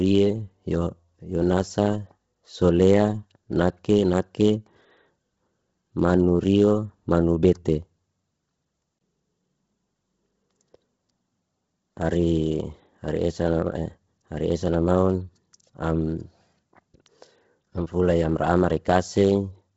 duriye, yo- yonasa, solea, nake nake, manu rio, manu bete. Ari- ari esan ari esan na maun. Am fulya ya amra ya amra rekasey.